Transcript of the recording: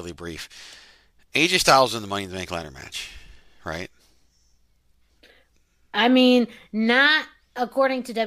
really brief. AJ Styles in the Money in the Bank ladder match, right? I mean, not according to